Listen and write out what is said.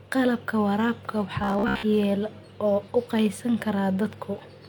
Qalabka waraabka waxaa waxyeello u geysan kara daadku.